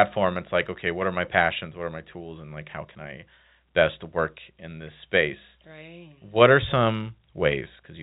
platform, it's like okay, what are my passions? What are my tools? And like, how can I best work in this space? Right. What are some ways? Because